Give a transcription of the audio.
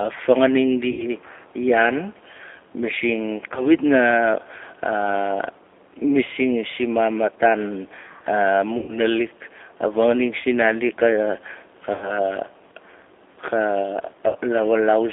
fanganing di yaan masing kawit na masing simam afan amun nalik. A vanganing sinandi ka la waalau